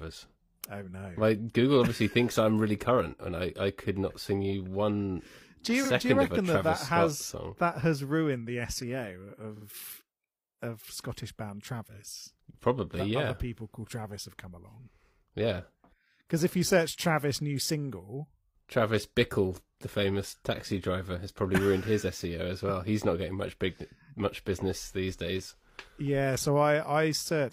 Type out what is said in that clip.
covers. Oh no! Like Google obviously thinks I'm really current, and I, I could not sing you one do you, do you reckon that that Scott has song. that has ruined the SEO of of Scottish band Travis? Probably, yeah. Other people called Travis have come along. Yeah, because if you search Travis new single, Travis Bickle, the famous taxi driver, has probably ruined his SEO as well. He's not getting much big much business these days. Yeah, so I I